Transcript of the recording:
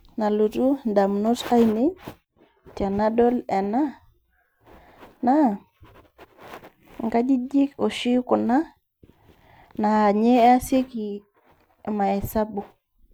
nalotu indamunot ainei tenadol ena naa inkajijik oshi kuna nanye easieki imaesabu